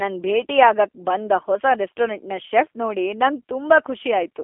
ನನ್ ಭೇಟಿಯಾಗಾಕ್ ಬಂದ ಹೊಸ ರೆಸ್ಟೋರೆಂಟ್ನ ಶೆಫ್ ನೋಡಿ ನಂಗ್ ತುಂಬಾ ಖುಷಿ ಆಯ್ತು.